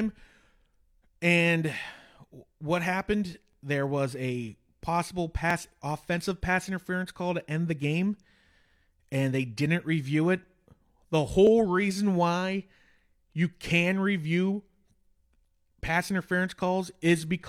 and what happened? There was a possible pass offensive pass interference call to end the game and they didn't review it. The whole reason why you can review pass interference calls is because